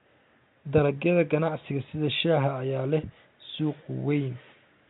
Dalagyada ganacsiga sida shaaha ayaa leh suuq weyn.